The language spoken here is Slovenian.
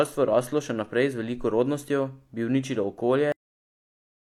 raslo še naprej z veliko rodnostjo, bi uničilo okolje,